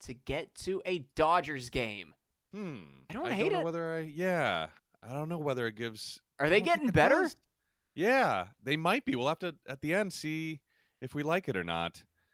to get to a Dodgers game. Hmm. I don't I hate don't it. Whether I yeah, I don't know whether it gives. Are they getting better? Does. Yeah, they might be. We'll have to at the end see if we like it or not,